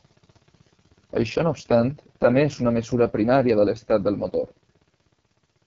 Això no obstant, també és una mesura primària de l'estat del motor.